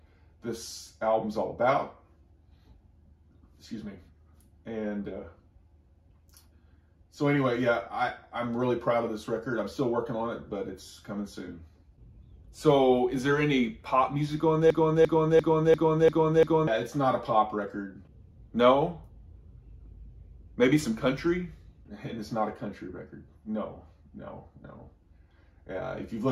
this album's all about. Excuse me. And uh, so anyway, yeah, I, I'm really proud of this record. I'm still working on it, but it's coming soon. So is there any pop music on Yeah, it's not a pop record. No. Maybe some country? And it's not a country record. No, no, no. Uh, if you've